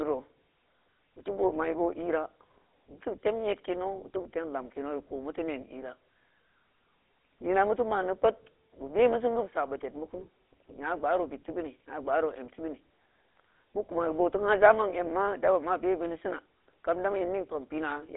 roo, butu boo mai boo ira butu geu tem nyeɗke nou butu geu tem lamke nou bu ko mutu nen ira, neena mutu ma’n neu pad nu be mu singu bu saa bu ded mu kunu nya gbaaro bid teu bini nya gbaaro em teu bini, mu kumai bootu haa za’man kumai bootu haa za’man emmaa da ban ma be bini sina kam dēumu in ming poon pina